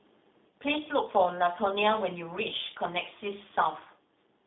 please look for Latonia when you reach Connexis South